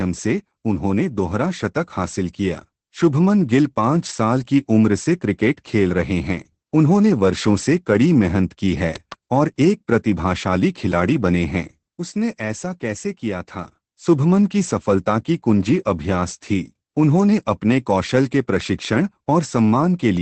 से उन्होंने दोहरा शतक हासिल किया शुभमन गिल पाँच साल की उम्र से क्रिकेट खेल रहे हैं उन्होंने वर्षों से कड़ी मेहनत की है और एक प्रतिभाशाली खिलाड़ी बने हैं उसने ऐसा कैसे किया था सुभमन की सफलता की कुंजी अभ्यास थी उन्होंने अपने कौशल के प्रशिक्षण और सम्मान के